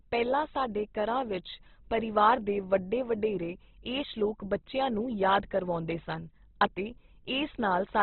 ਪਹਿਲਾਂ ਸਾਡੇ ਘਰਾਂ ਵਿੱਚ ਪਰਿਵਾਰ ਦੇ ਵੱਡੇ ਵਢੇਰੇ ਇਹ ਸ਼ਲੋਕ ਬੱਚਿਆਂ ਨੂੰ ਯਾਦ ਕਰਵਾਉਂਦੇ ਸਨ ਅਤੇ ਇਸ ਨਾਲ